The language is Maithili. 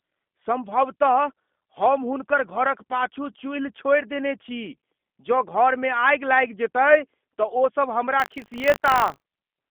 सम्भवतः हम हुनकर घरक पाछू चुईल्ह छोड़ि देने छी। जँ घरमे आगि लागि जेतै तँ ओसभ हमरा खिसिएताह।